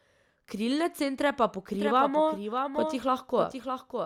Krilne centre pa pokrivamo, kot jih lahko.